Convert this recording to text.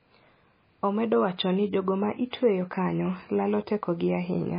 Omedo wacho ni jogo ma itweyo kanyo lalo tekogi ahinya.